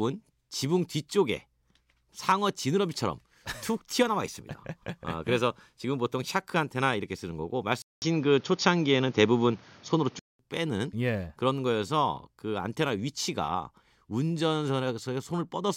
지붕 뒤쪽에 상어 지느러미처럼 툭 튀어나와 있습니다. 어, 그래서 지금 보통 샤크 안테나 이렇게 쓰는 거고 말씀하신 그 초창기에는 대부분 손으로 쭉쭉 빼는 예. 그런 거여서 그 안테나 위치가 운전선에서 손을 뻗었을